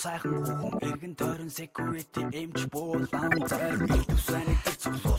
сайхан хүн эргэн тойрон security эмч буулан зайр төсөний тэр цоглуулн